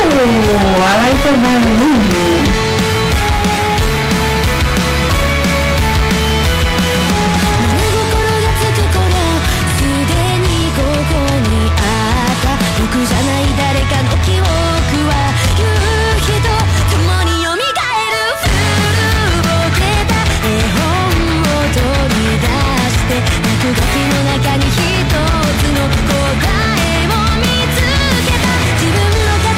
Alaita Violino.